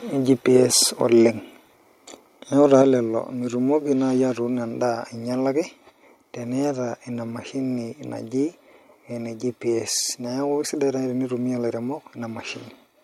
ee GPS oleng' neeku taa lelo mitumoki nayii atuuno endaa ainyalaki teniata inamashini naji ene GPS neeku keisidai taa ake teneitumia ilairemok ina mashini.